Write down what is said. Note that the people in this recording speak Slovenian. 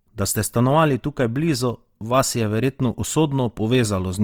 da ste stanovali tukaj blizu, vas je verjetno usodno povezalo z